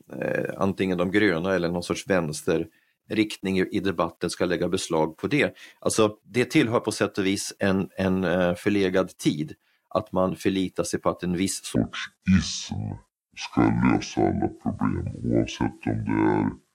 eh, antingen de gröna eller någon sorts vänsterriktning i debatten ska lägga beslag på det. Alltså det tillhör på sätt och vis en, en eh, förlegad tid att man förlitar sig på att en viss sorts ism ska lösa alla problem oavsett om det är